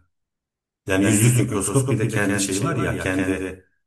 Yani yüzlük mikroskop bir de kendi şeyi var ya kendi